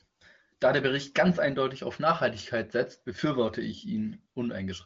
Da der Bericht ganz eindeutig auf Nachhaltigkeit setzt, befürworte ich ihn uneingeschränkt.